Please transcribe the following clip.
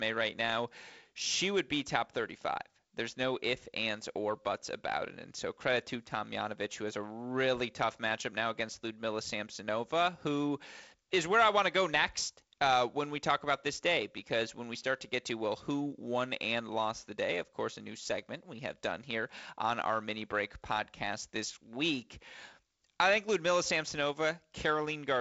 right now, she would be top 35. There's no if, ands, or buts about it. And so credit to Tomljanovic who has a really tough matchup now against Ludmila Samsonova, who is where I want to go next. Uh, when we talk about this day, because when we start to get to, well, who won and lost the day, of course, a new segment we have done here on our mini break podcast this week. I think Ludmila Samsonova, Caroline